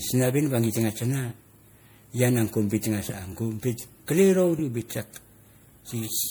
vin ge sim ge sim no kanga tanga bit. A sim no bit ro reu bitdeng kak, sen